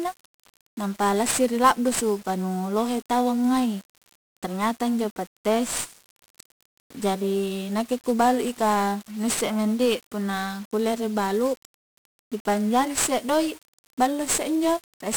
na nampa lassiri la'busu ka nu lohe tau ngai i ternyata injo pettes jari nakke ku balui nu isse mi ndi punna kulle ri balu ri panjari isse doi ballo isse injo rie